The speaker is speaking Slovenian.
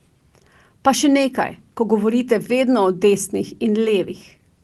Pa še nekaj, ko govorite vedno o desnih in levih.